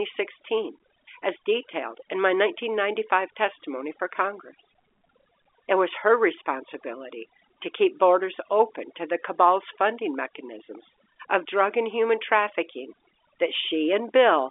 2016, as detailed in my 1995 testimony for Congress. It was her responsibility to keep borders open to the cabal's funding mechanisms of drug and human trafficking that she and Bill